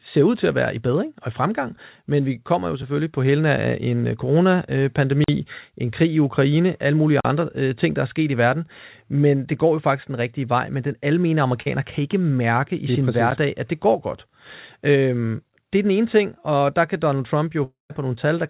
ser ud til at være i bedring og i fremgang, men vi kommer jo selvfølgelig på hælden af en øh, coronapandemi, en krig i Ukraine, alle mulige andre øh, ting, der er sket i verden. Men det går jo faktisk den rigtige vej, men den almene amerikaner kan ikke mærke i sin præcis. hverdag, at det går godt. Øhm, det er den ene ting, og der kan Donald Trump jo på nogle tal, der